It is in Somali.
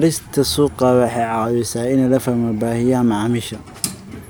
suuqu waxay caawisaa in la fahmo baahiyaha macaamiisha.